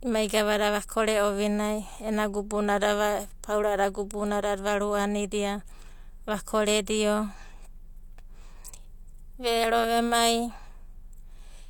emai gavada vakore ovinai, ena gabuna da va, paurada gubanadada varu'a nidia, vakoredio, ve'ero vemai,